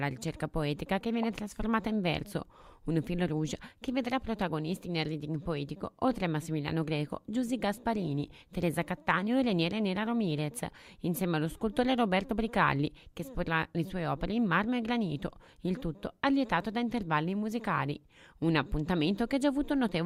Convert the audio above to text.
ricerca poetica che viene trasformata in verso, un filo rouge che vedrà protagonisti nel reading poetico oltre a Massimiliano Greco, Giussi Gasparini, Teresa Cattaneo e Reniere Nera Romirez, insieme allo scultore Roberto Bricalli, che esporrà le sue opere in marmo e granito, il tutto allietato da intervalli musicali. Un appuntamento che ha già avuto un notevole